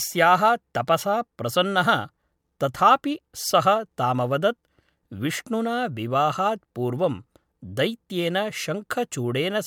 तस्याः तपसा प्रसन्नः तथापि सः तामवदत्, विष्णुना विवाहात् पूर्वं दैत्येन शङ्खचूडेन